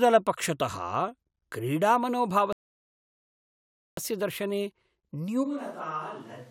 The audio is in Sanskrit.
विजेतृदलपक्षतः क्रीडामनोभावस्य दर्शने न्यूनता